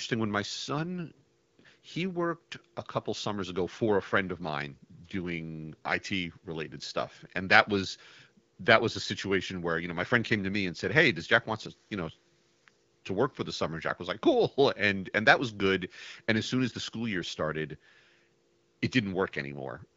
interesting when my son he worked a couple summers ago for a friend of mine doing IT related stuff, and that was that was a situation where you know my friend came to me and said, "Hey, does Jack want to you know to work for the summer Jack was like cool and and that was good and as soon as the school year started it didn't work anymore